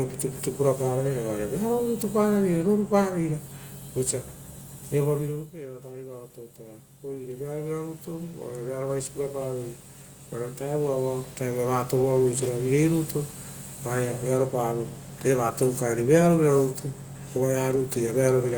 puraparevere vearo rutu paveira rorupavere, vosia evoavi rovu paiveira totoa vao ragai re. Oirevearovira rutu oaia vearo vaisi puraparoi vosia tauva vao oaia vatovoavo osiora vigei rutu vearo pavo eraia tou kaeri-vearovira rutu.